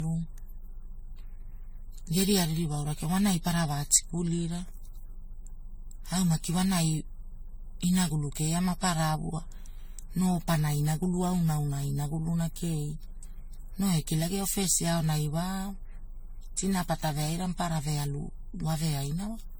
geria ririwa aura, wonai para va skulira. Au maki wanai inagulu kea mapara avua noo pana inagulu auna auna kei. Noo ekilagia ofesi aoanai wa tinapata veaira ma parave alu, maveaina wa,